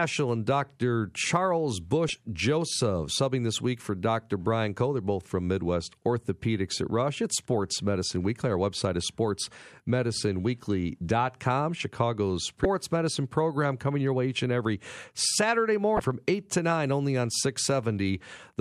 Kashul and Dr. Charles Bush Joseph, subbing this week for Dr. Brian Cole. They're both from Midwest Orthopedics at Rush. It's Sports Medicine Weekly. Our website is sportsmedicineweekly.com, Chicago's sports medicine program coming your way each and every Saturday morning from 8 to 9, only on 670, the